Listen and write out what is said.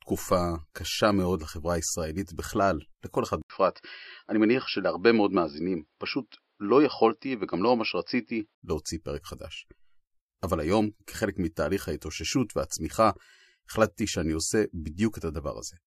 תקופה קשה מאוד לחברה הישראלית בכלל, לכל אחד בפרט. אני מניח שלהרבה מאוד מאזינים פשוט לא יכולתי וגם לא ממש רציתי להוציא פרק חדש. אבל היום, כחלק מתהליך ההתאוששות והצמיחה, החלטתי שאני עושה בדיוק את הדבר הזה.